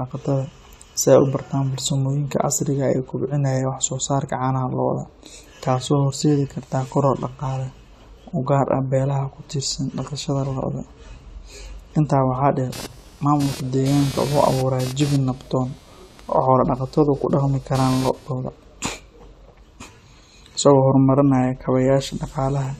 xoolo-dhaqatada si ay u bartaan farsamooyinka casriga ah ee kobcinaya wax soo saarka caanaha lo’da, taas oo horseedi karta koror dhaqaale oo u gaar ah beelaha ku tiirsan dhaqashada lo’da. Intaa waxaa dheer, maamulka deegaanka wuxuu abuuraa jawi nabdoon oo xoolo-dhaqatadu ku dhaqmi karaan lo’dooda, isagoo horumarinaya kaabayaasha dhaqaalaha